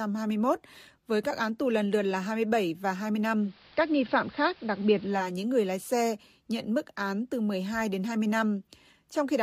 với các án tù lần lượt là 27 và 20 năm. Các nghi phạm khác, đặc biệt là những người lái xe, nhận mức án từ 12 đến 20 năm. Trong khi